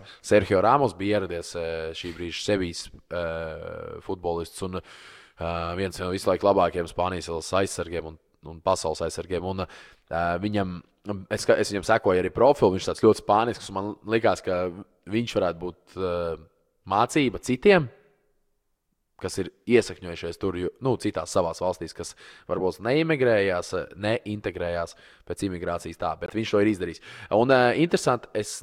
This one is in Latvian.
Ramos. Sergio Ramos, bija ieradies uh, šī brīža Sevijas uh, futbolists. Un, uh, viens no vislabākajiem Spānijas aizsargiem, un un pasaules aizsargiem. Un, uh, viņam, es, es viņam sekoju arī profilu, viņš tāds ļoti spānisks. Man liekas, ka viņš varētu būt uh, mācība citiem, kas ir iesakņojušies tur, nu, citās savās valstīs, kas varbūt neimigrējās, neintegrējās pēc imigrācijas. Tā, bet viņš to ir izdarījis. Un uh, interesanti, es,